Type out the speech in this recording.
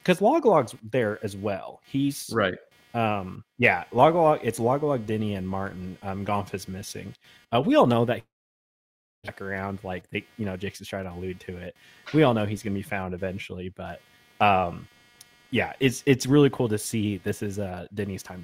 log Loglog's there as well. He's right. Um, yeah, Loglog. It's Loglog, Denny, and Martin. Um, Gonff is missing. Uh, we all know that around. Like they, you know, Jacques is trying to allude to it. We all know he's gonna be found eventually, but um, yeah, it's it's really cool to see. This is uh, Denny's time